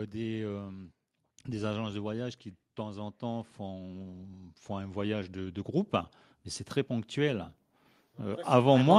des, des agences de voyage qui de temps en temps font, font un voyage de, groupe, mais c'est très ponctuel. avant moi,